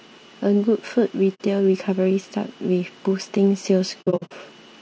a good food retail recovery starts with boosting Sales Growth